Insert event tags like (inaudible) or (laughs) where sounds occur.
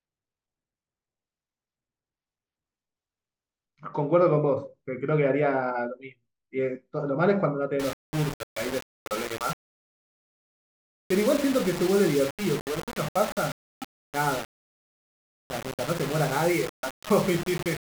concuerdo con vos, que creo que haría lo mismo. Y, eh, to- lo malo es cuando no tenés los recursos, que ahí ya es un problema. Pero igual siento que se vuelve divertido, porque los años pasan y nada. O sea, mientras no se muera nadie, está (laughs) todo bien.